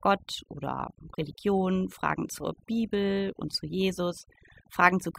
Gott oder Religion, Fragen zur Bibel und zu Jesus, Fragen zu